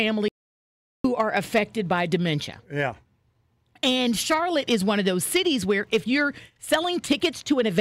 families who are affected by dementia. Yeah. And Charlotte is one of those cities where if you're selling tickets to an event